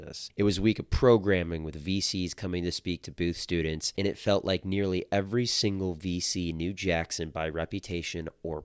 Business. It was a week of programming with VCs coming to speak to Booth students, and it felt like nearly every single VC knew Jackson by reputation or